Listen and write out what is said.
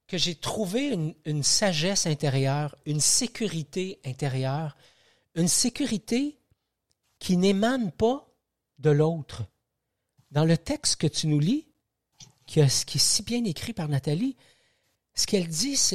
que j'ai trouvé une, une, sagesse intérieure, une sécurité intérieure, une sécurité qui n'émane pas de l'autre. Dans le texte que tu nous lis, qui, qui est si bien écrit par Nathalie, ce qu'elle dit, c'est